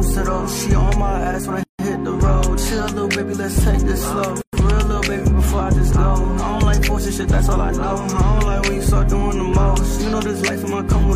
Chill, little baby, let's take this slow. For real, little baby, before I just go. I don't like forcing shit, that's all I know. I don't like when you start doing the most. You know this life might come with